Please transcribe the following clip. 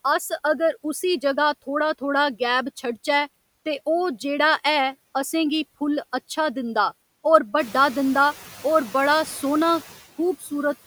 अस अगर उसी जगह्‌ थोह्‌ड़ा थोह्‌ड़ा गैब छड्ढचै ते ओह् जेह्‌ड़ा ऐ असेंगी फुल्ल अच्छा दिंदा होर बड्डा दिंदा होर बड़ा सोह्‌ना खूबसूरत